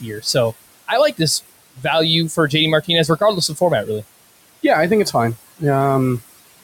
year. So I like this value for JD Martinez, regardless of format, really. Yeah, I think it's fine. Um,